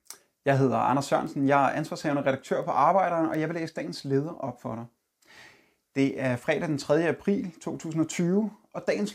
Jeg hedder Anders Sørensen, jeg er ansvarshavende redaktør på Arbejderen, og jeg vil læse dagens leder op for dig. Det er fredag den 3. april 2020, og dagens